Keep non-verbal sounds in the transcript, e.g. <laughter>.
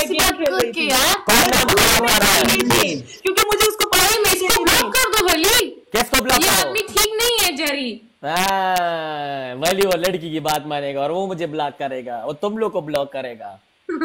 करके यार कौन नाम खराब कर रहा है क्योंकि मुझे उसको सही में इसको ब्लॉक कर दो वली किसको ब्लॉक ये आदमी ठीक नहीं है जेरी वली वो लड़की की बात मानेगा और वो मुझे ब्लॉक करेगा और तुम लोग को ब्लॉक करेगा <laughs>